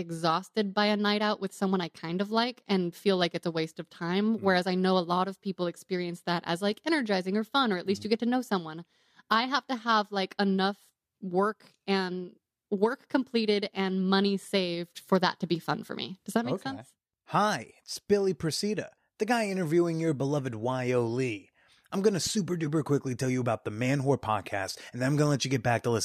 exhausted by a night out with someone I kind of like and feel like it's a waste of time mm whereas I know a lot of people experience that as like energizing or fun or at least mm you mm-hmm. get to know someone. I have to have like enough work and work completed and money saved for that to be fun for me. Does that make okay. sense? Hi, it's Billy Procida the guy interviewing your beloved Y.O. Lee. I'm going to super duper quickly tell you about the Man Whore podcast, and then I'm going to let you get back to